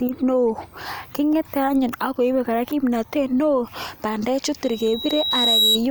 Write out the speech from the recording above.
neo kingetei ak koibei kora kimnatet neo bandechu ter kebire anan kiyum,